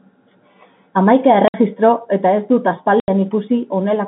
Hamaika erregistro eta ez dut aspaldian ikusi honelako